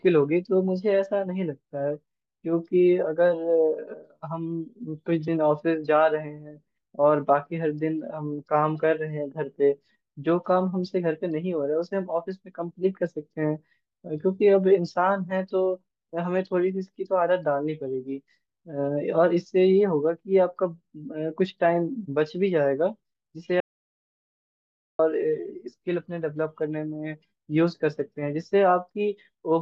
होगी तो मुझे ऐसा नहीं लगता है क्योंकि अगर अ, हम कुछ दिन ऑफिस जा रहे हैं और बाकी हर दिन हम काम कर रहे हैं घर पे जो काम हमसे घर पे नहीं हो रहा है उसे हम ऑफिस में कंप्लीट कर सकते हैं अ, क्योंकि अब इंसान है तो हमें थोड़ी सी इसकी तो आदत डालनी पड़ेगी अ, और इससे ये होगा कि आपका अ, कुछ टाइम बच भी जाएगा जिसे और स्किल अपने डेवलप करने में यूज कर सकते हैं जिससे आपकी